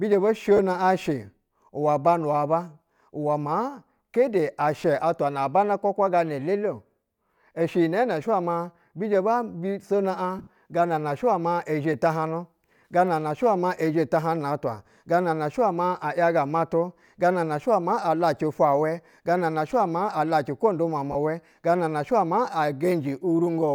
ɧi zhɛ bo shono aɧ eshe uwɛ banu ya ba uwɛ maa kede ashɛ atwa na abana kwakwa gana lele-o. Ishɛ iyi nɛ shɛ uwɛ una bi zhɛ bombisona aɧ ga nana shɛ wɛ ma ezhe tahanu, ganana shɛ uwɛ ma ezhe taha nu na atwa, gana na sha uwɛ ma a yaga matu, ganana shɛ uwɛ ma alacɛ eshe awɛ, ganana shɛ uwɛ ma alacɛ kwo ndumwa mu wɛ. ganana shɛ uwɛ ma egehji urungo.